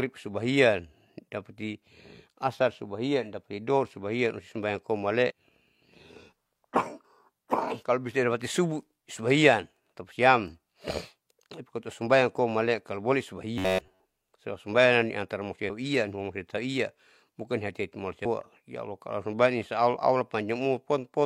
subahian dapati ashar subahian dapati dohor subahian sumbaiankom male'e kalo bisa iramati subuh subahian tapasiam iputusumbaian koa malea kalo boleh subahian, subahian nani antar musia atauian musiatauian bukan hateimalusia koa yalokalo sumbaian insya allah allah panjang umurkon